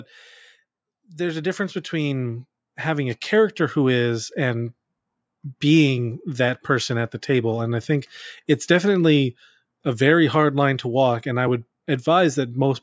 there's a difference between having a character who is and being that person at the table and i think it's definitely a very hard line to walk and i would advise that most